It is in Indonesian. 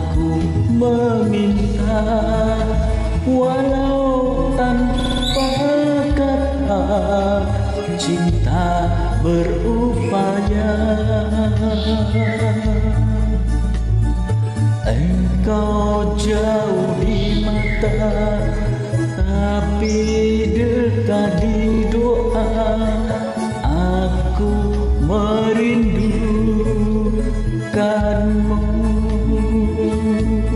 aku meminta walau tanpa kata cinta berupaya Engkau jauh di mata Tapi dekat di doa